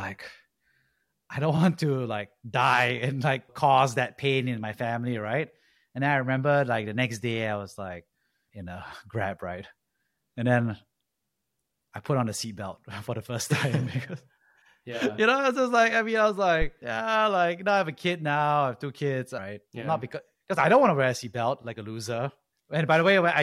like I don't want to like die and like cause that pain in my family, right? And I remember like the next day I was like in a grab right? And then I put on a seatbelt for the first time because Yeah. You know, I was just like, I mean, I was like, yeah, like, now I have a kid now. I have two kids, right? Yeah. Not because, because I don't want to wear a seatbelt like a loser, and by the way, I